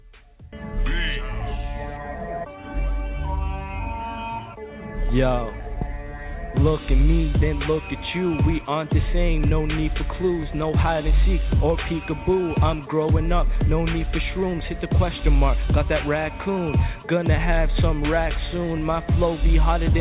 Yo. Look at me, then look at you. We aren't the same, no need for clues, no hide and seek or peekaboo. I'm growing up, no need for shrooms. Hit the question mark, got that raccoon. Gonna have some racks soon. My flow be hotter than